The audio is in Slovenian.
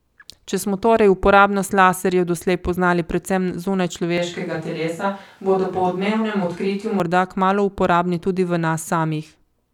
Če smo torej uporabnost laserjev doslej poznali predvsem zunaj človeškega telesa, bodo po odmevnem odkritju morda kmalu uporabni tudi v nas samih.